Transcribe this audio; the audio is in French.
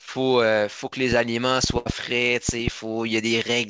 faut, euh, faut que les aliments soient frais, tu sais, faut, il y a des règles